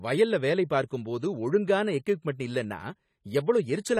வயல்ல வேலை பார்க்கும்போது ஒழுங்கான எக்விப்மென்ட் இல்லேன்னா எவ்ளோ எரிச்சலா